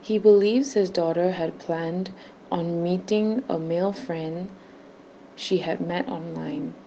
he believes his daughter had planned on meeting A male friend she had met online